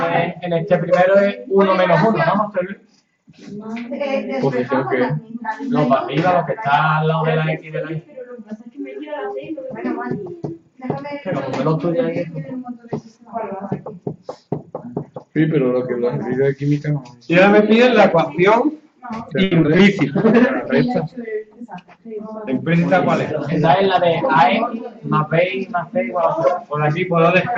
en, este primero es 1 menos 1, ¿no, a ver. Eh, eh, posición que los arriba, lo que están al lado de la X de la Y. Pero lo que pasa es que me quiero la Bueno, vale. Déjame. Pero como lo estudié Sí, pero lo que la medida de química Y ahora me piden la ecuación implícita. La implícita cuál es? Esa es la de AX más B más C igual a Por aquí puedo